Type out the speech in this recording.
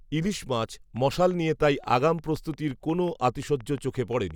ইলিশ মাছ, মশাল নিয়ে, তাই, আগাম প্রস্তুতীর কোনও, আতিশয্য চোখে পড়েনি